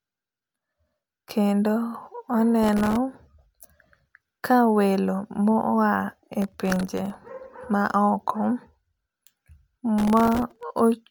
Kendo oneno ka welo mawa e pinje ma oko ma